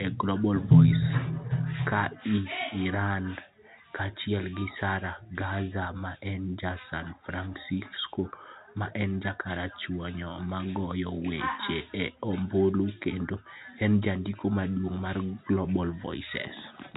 e Global Voices ka en Iran, kaachiel gi Sahar Ghazi ma en ja San Francisco ma en ja karachuonyo ma goyo weche e ombulu kendo en Jandiko Maduong ' mar Global Voices.